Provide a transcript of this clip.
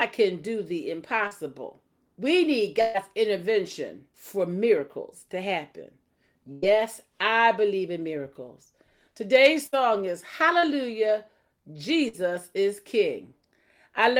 can do the impossible. We need God's intervention for miracles to happen. Yes, I believe in miracles. Today's song is Hallelujah, Jesus is King. I